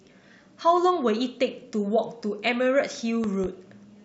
how long will it take to walk to Emerald Hill Road